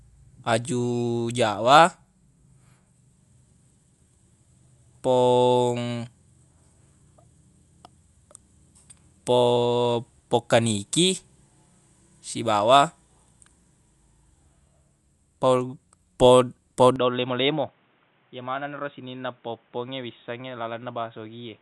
aju jawa pong- pong pokkaliki sibawa pou- pod- poddaung lemo-lemo yemaneng naro sininna po-pongnge wissengnge lalenna bahasa ogi e.